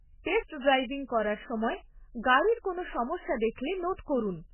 Test driving করার সময়, গাড়ির কোনো সমস্যা দেখলে নোট করুন।